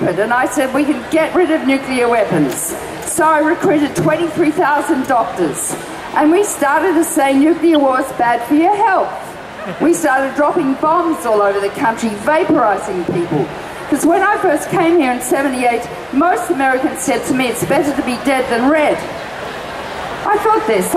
and I said we can get rid of nuclear weapons. So I recruited 23,000 doctors and we started to say nuclear war is bad for your health. We started dropping bombs all over the country, vaporizing people. Because when I first came here in 78, most Americans said to me, it's better to be dead than red. I thought they're